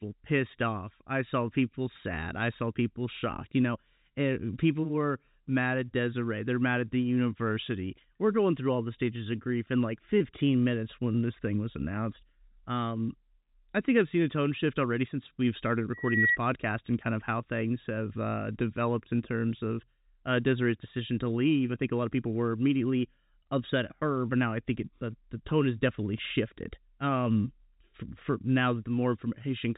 pissed off. I saw people sad. I saw people shocked. You know, and people were mad at Desiree. They're mad at the university. We're going through all the stages of grief in like 15 minutes when this thing was announced. Um, I think I've seen a tone shift already since we've started recording this podcast and kind of how things have uh, developed in terms of uh, Desiree's decision to leave. I think a lot of people were immediately upset at her, but now I think it, the, the tone has definitely shifted. Um, for, for, now that the more information